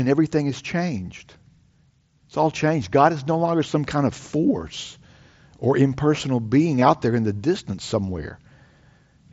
everything is changed. It's all changed. God is no longer some kind of force or impersonal being out there in the distance somewhere.